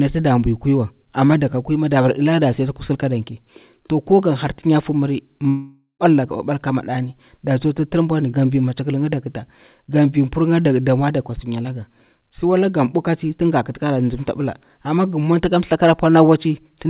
nati ɗah nbui kwai wa. Amah ɗaka kwai mah da bara ɗular ɗah si ata kusil kaɗa nki. Toh ko gan harti nyafu mammari mah uwallakah kah madani dah tsuti tir nbwani gan vi machiklankha da ƙutah, gan vi npurncha ɗa nmwa da kwasinmiya laga. So wallah gan ɓwah kah si, tin ga katari kah nzamfa aɓulah. amah gur nmwatah kah mthlakar apar nawaci